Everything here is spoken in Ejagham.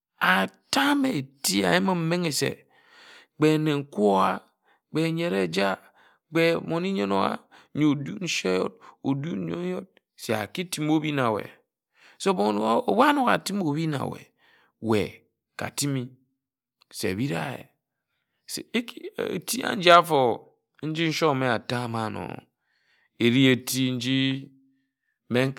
atame-eti eyim me menghe se kpe nne nkwá kpe nyen eja kpe mmone nyen owa n̄yo ōdūn nshe wod odun nyen yot se aki timi obhi na weh se ebu ánok atimi óbhi na weh weh katimi se bira ye se eti aji āfo nji nshome ata ma áno eri eti nji mme